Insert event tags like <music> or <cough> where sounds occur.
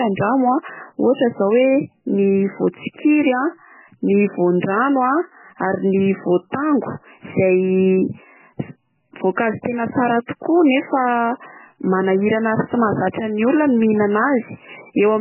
andramo a ohatra zao oe: ny vôtsikiry a, ny vôndrano a ary ny voatango izay <hesitation> voankazo tena tsara tokoa nefa manahirana <noise> ary tsy mahazatra ny olona ny mihinana azy. Eo